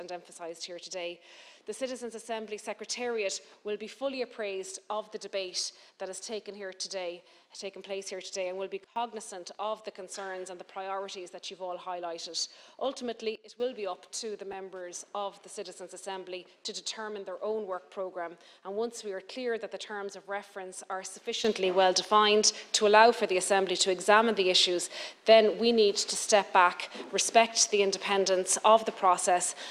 and emphasised here today. The Citizens' Assembly Secretariat will be fully appraised of the debate that has taken here today, taken place here today, and will be cognisant of the concerns and the priorities that you've all highlighted. Ultimately, it will be up to the members of the Citizens' Assembly to determine determine their own work programme and once we are clear that the terms of reference are sufficiently well defined to allow for the Assembly to examine the issues, then we need to step back, respect the independence of the process